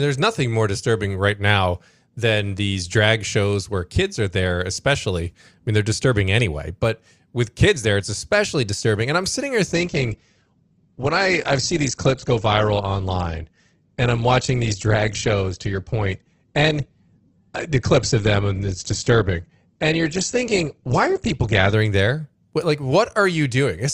there's nothing more disturbing right now than these drag shows where kids are there, especially. I mean, they're disturbing anyway, but with kids there, it's especially disturbing. And I'm sitting here thinking, when I I see these clips go viral online, and I'm watching these drag shows. To your point, and uh, the clips of them, and it's disturbing. And you're just thinking, why are people gathering there? What, like, what are you doing? It's